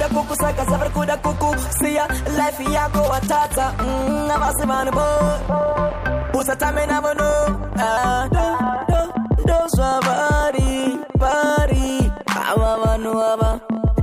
kuku saka, barikuda kuku siya life yako watata. Mm, abasi banu bo. Usatame na bono. Ah, do, do, do, so